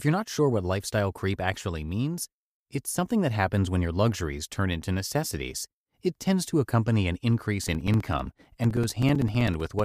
you're not sure what lifestyle creep actually means, it's something that happens when your luxuries turn into necessities. It tends to accompany an increase in income and goes hand in hand with what